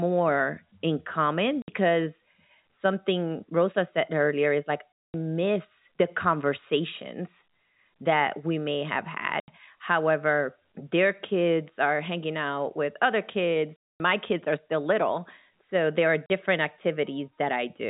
more in common because something Rosa said earlier is like, miss the conversations that we may have had. However, their kids are hanging out with other kids, my kids are still little. So there are different activities that I do.